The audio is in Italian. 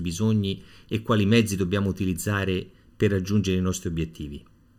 bisogni e quali mezzi dobbiamo utilizzare per raggiungere i nostri obiettivi.